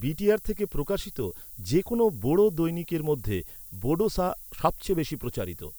BTR থেকে প্রকাশিত যে কোনও বোড়ো দৈনিকের মধ্যে বোডোসা সবচেয়ে বেশি প্রচারিত।